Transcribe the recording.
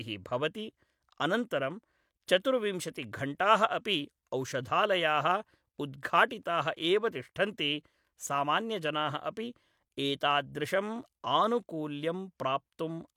भवति अनन्तरं चतुर्विंशतिघण्टाः अपि औषधालयाः उद्घाटिताः एव तिष्ठन्ति सामान्यजनाः अपि एतादृशम् आनुकूल्यं प्राप्तुम्